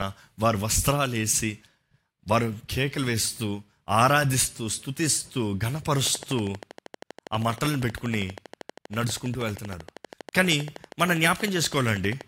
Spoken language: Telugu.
వారు వస్త్రాలు వేసి వారు కేకలు వేస్తూ ఆరాధిస్తూ స్థుతిస్తూ ఘనపరుస్తూ ఆ మట్టలను పెట్టుకుని నడుచుకుంటూ వెళ్తున్నారు కానీ మన జ్ఞాపకం చేసుకోవాలండి